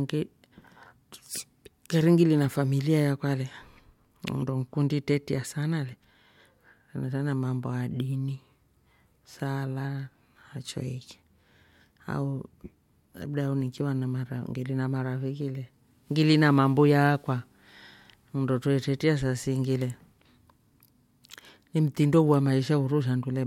shangi keri ngili na familia yakwa le nndo ngikundi itretia sana le mambo a dini sala na choiki au labda nikiwa na marafik- ngili na marafiki, ngili na mamboi yakwa nndo twre teta saa singi le ni mtindo wa maisha unduhuu sahndu ule